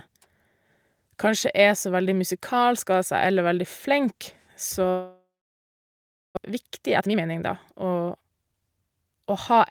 kanskje er så veldig musikalsk av seg eller veldig flink, så viktig, etter mi meining, da, å å ha